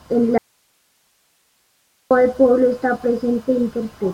En la el pueblo está presente interpretando